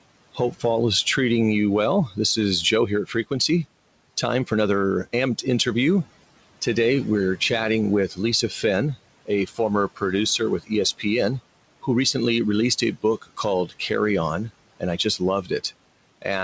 Hope fall is treating you well. This is Joe here at Frequency. Time for another amped interview. Today, we're chatting with Lisa Fenn, a former producer with ESPN, who recently released a book called Carry On, and I just loved it